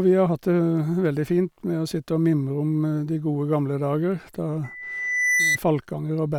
vi har hatt det veldig fint med å sitte og mimre om de gode gamle dager da med Falkanger og